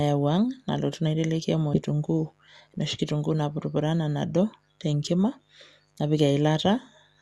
Nayau ang', nalotu naiteleki emoti, kitunkuu, enoshi kitunkuu napurupurana nado, tenkima, napik eilata,